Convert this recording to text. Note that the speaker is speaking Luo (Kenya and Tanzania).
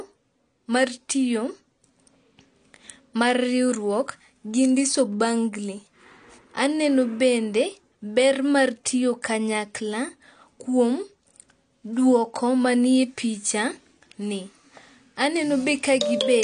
mar tiyo mar riwruok, gindiso bangli. Aneno bende ber mar tiyo kanyakla kuom dwoko manie picha ni. Aneno be kagibet